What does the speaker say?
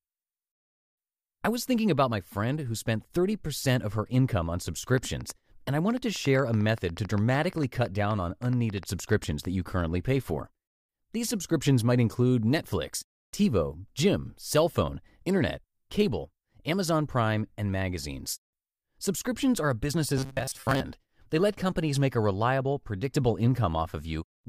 I was thinking about my friend who spent 30% of her income on subscriptions, and I wanted to share a method to dramatically cut down on unneeded subscriptions that you currently pay for. These subscriptions might include Netflix, TiVo, gym, cell phone, internet, cable, Amazon Prime, and magazines. Subscriptions are a business's best friend they let companies make a reliable, predictable income off of you